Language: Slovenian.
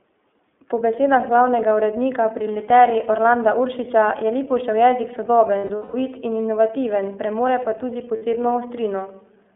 Po besedah glavnega urednika pri Literi Orlanda Uršiča je Lipušev jezik sodoben, duhovit in inovativen, premore pa tudi posebno ostrino.